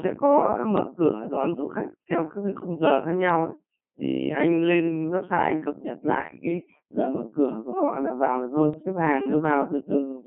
sẽ có mở cửa đón du khách theo các cái khung giờ khác nhau ấy. Thì anh lên website anh cập nhật lại cái giờ mở cửa của họ là vào được thôi xếp hàng cứ vào từ từ